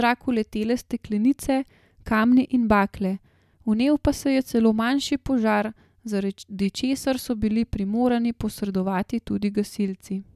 zraku letele steklenice, kamni in bakle, vnel pa se je celo manjši požar, zaradi česar so bili primorani posredovati tudi gasilci.